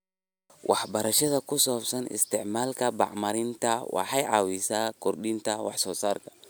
Waxbarashada ku saabsan isticmaalka bacriminta waxay caawisaa kordhinta wax soo saarka.